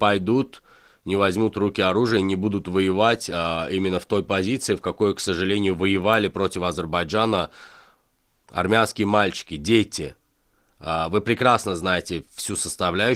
пойдут, не возьмут руки оружия, не будут воевать а, именно в той позиции, в какой, к сожалению, воевали против Азербайджана армянские мальчики, дети – а, вы прекрасно знаете всю составляющую